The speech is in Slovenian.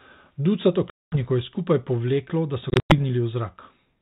Ducat oklepnikov je skupaj povleklo, da so ga dvignili v zrak.